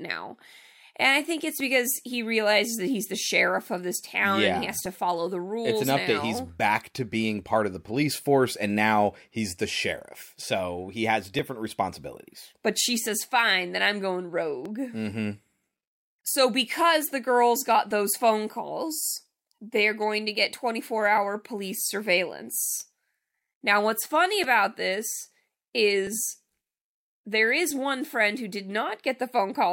now. And I think it's because he realizes that he's the sheriff of this town yeah. and he has to follow the rules. It's an now. he's back to being part of the police force and now he's the sheriff. So he has different responsibilities. But she says, fine, then I'm going rogue. Mm-hmm. So because the girls got those phone calls, they're going to get 24 hour police surveillance. Now, what's funny about this is there is one friend who did not get the phone call